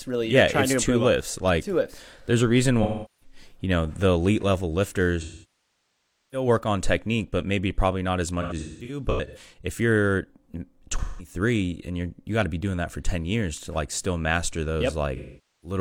really. Yeah, it's two lifts. Like two lifts. There's a reason you know the elite level lifters, work on technique, but maybe probably not as much as you do. But if you're 23 and you're you got to be doing that for 10 years to like still master those yep. like little